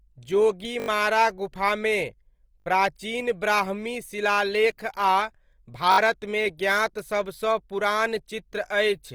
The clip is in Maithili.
जोगीमारा गुफामे, प्राचीन ब्राह्मी शिलालेख आ भारतमे ज्ञात सभसँ पुरान चित्र अछि।